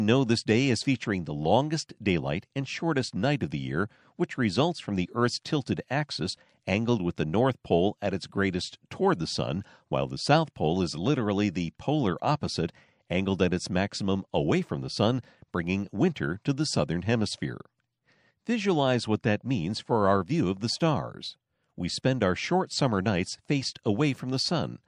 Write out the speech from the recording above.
know this day as featuring the longest daylight and shortest night of the year, which results from the Earth's tilted axis angled with the North Pole at its greatest toward the Sun, while the South Pole is literally the polar opposite angled at its maximum away from the sun, bringing winter to the southern hemisphere. Visualize what that means for our view of the stars. We spend our short summer nights faced away from the sun,